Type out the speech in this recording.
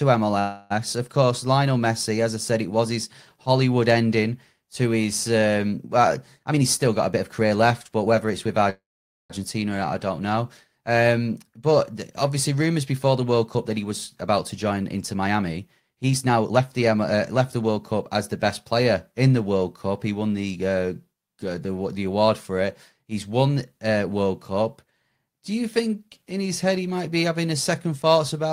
to MLS. Of course, Lionel Messi, as I said, it was his Hollywood ending to his. Um, well, I mean, he's still got a bit of career left, but whether it's with Argentina or not, I don't know. Um, but obviously, rumors before the World Cup that he was about to join Inter Miami. He's now left the uh, left the World Cup as the best player in the World Cup. He won the uh, the the award for it. He's won uh, World Cup. Do you think in his head he might be having a second thoughts about